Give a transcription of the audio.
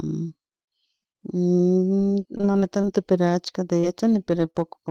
mana tanto pero ashkata yachani pero poco